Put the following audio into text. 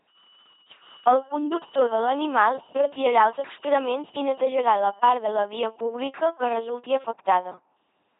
El conductor de l'animal retirarà els excrements i netejarà la part de la via pública que resulti afectada.